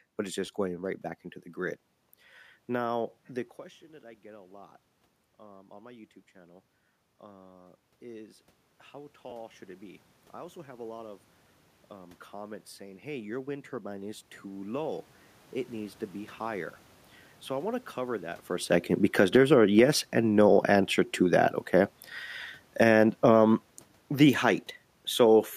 but it's just going right back into the grid. Now, the question that I get a lot um, on my YouTube channel uh, is how tall should it be? I also have a lot of um, comments saying, hey, your wind turbine is too low, it needs to be higher. So, I want to cover that for a second because there's a yes and no answer to that, okay? And um, the height. So